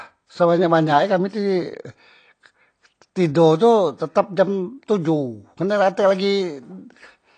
sebanyak- banyak e kami tido tu tetep jam tojoh kerne dak tek lagi